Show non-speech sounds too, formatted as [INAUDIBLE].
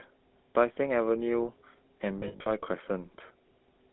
Tai Seng Avenue and [UNINTELLIGIBLE] Crescent